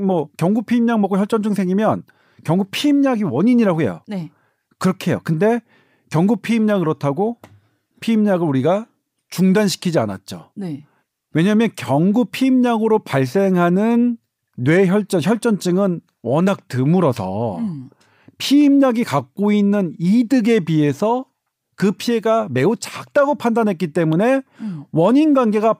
뭐 경구 피임약 먹고 혈전증 생기면 경구 피임약이 원인이라고 해요. 네. 그렇게 해요. 근데 경구 피임약 그렇다고 피임약을 우리가 중단시키지 않았죠. 네. 왜냐하면 경구 피임약으로 발생하는 뇌혈전 혈전증은 워낙 드물어서 음. 피임약이 갖고 있는 이득에 비해서 그 피해가 매우 작다고 판단했기 때문에 음. 원인 관계가